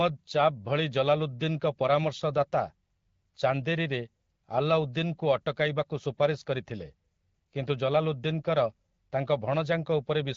ଚାପ୍ ଭଳି ଜଲାଲୁଦ୍ଦିନ୍‌ଙ୍କ ପରାମର୍ଶଦାତା ଚାନ୍ଦେରୀରେ ଆଲାଉଦ୍ଦିନ୍‌ଙ୍କୁ ଅଟକାଇବାକୁ ସୁପାରିଶ କରିଥିଲେ, କିନ୍ତୁ ଜଲାଲୁଦ୍ଦିନ୍‌ଙ୍କର ତାଙ୍କ ଭଣଜାଙ୍କ ଉପରେ